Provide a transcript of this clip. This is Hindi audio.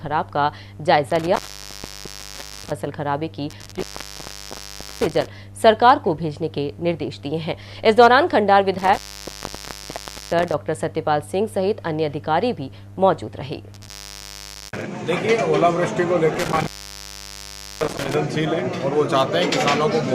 खराब का जायजा खराबे की जल्द सरकार को भेजने के निर्देश दिए हैं इस दौरान खंडार डॉक्टर सत्यपाल सिंह सहित अन्य अधिकारी भी मौजूद रहे देखिए ओलावृष्टि को लेकर संवेदनशील हैं और वो चाहते हैं किसानों को